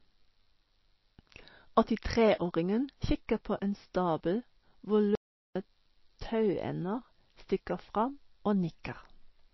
83-åringen kikker på en stabel hvor tauender stikker fram, og nikker.